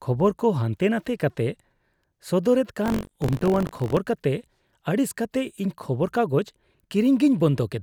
ᱠᱷᱚᱵᱚᱨ ᱠᱚ ᱦᱟᱱᱛᱮᱼᱱᱟᱛᱮ ᱠᱟᱛᱮᱜ ᱥᱚᱫᱚᱨᱮᱫ ᱠᱟᱱ ᱩᱢᱴᱟᱹᱣᱟᱱ ᱠᱷᱚᱵᱚᱨ ᱠᱚᱛᱮ ᱟᱹᱲᱤᱥ ᱠᱟᱛᱮᱜ ᱤᱧ ᱠᱷᱚᱵᱚᱨ ᱠᱟᱜᱚᱡᱽ ᱠᱤᱨᱤᱧ ᱜᱮᱧ ᱵᱚᱱᱫᱚ